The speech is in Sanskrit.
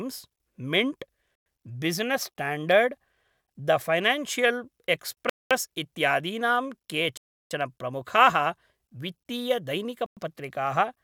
mint, Business Standard, the Financial Express इत्यादिनां केचन प्रमुखाः वित्तीयदैनिकपत्रिकाः